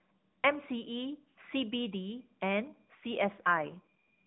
M C E C B D and C S I